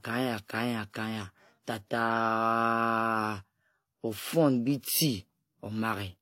ka nya. ka nya. ka nya ta-Ta-a ofon biti-i, omaghe.